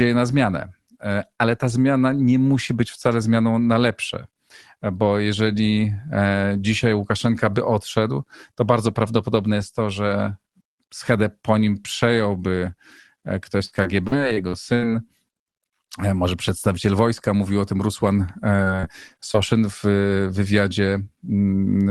na zmianę. Ale ta zmiana nie musi być wcale zmianą na lepsze bo jeżeli dzisiaj Łukaszenka by odszedł, to bardzo prawdopodobne jest to, że schedę po nim przejąłby E, ktoś z KGB, jego syn, e, może przedstawiciel wojska, mówił o tym Rusłan e, Soszyn w wywiadzie mm,